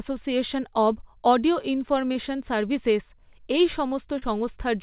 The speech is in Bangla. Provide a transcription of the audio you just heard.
association of audio information services এই সমস্ত সংস্থার